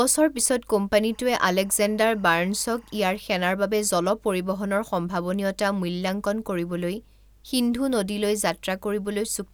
দুবছৰ পিছত কোম্পানীটোৱে আলেকজেণ্ডাৰ বাৰ্ণছক ইয়াৰ সেনাৰ বাবে জল পৰিবহনৰ সম্ভাৱনীয়তা মূল্যাঙ্কন কৰিবলৈ সিন্ধু নদীলৈ যাত্ৰা কৰিবলৈ